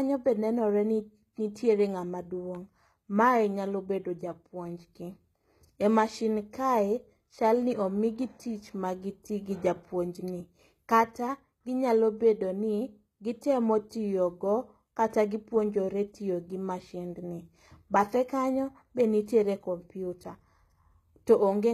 kanyo be nenore ni nitiere ng'ama duong', mae nyalo bedo japuonj gi. E mashin kae, chalni omigi tich ma giti gi japuonj ni. Kata ginyalo bedo ni gitemo tiyo go kata gipuonjore tiyo gi mashind ni. Bathe kanyo be nitiere kompyuta to onge